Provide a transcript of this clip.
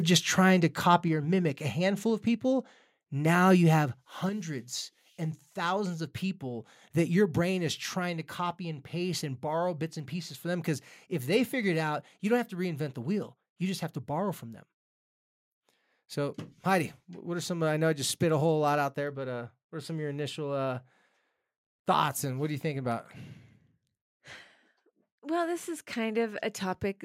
just trying to copy or mimic a handful of people, now you have hundreds and thousands of people that your brain is trying to copy and paste and borrow bits and pieces from them. Because if they figure it out, you don't have to reinvent the wheel. You just have to borrow from them. So Heidi, what are some? I know I just spit a whole lot out there, but uh, what are some of your initial uh, thoughts and what are you thinking about? Well, this is kind of a topic